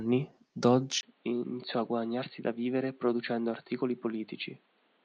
anni, Dodge iniziò a guadagnarsi da vivere producendo articoli politici.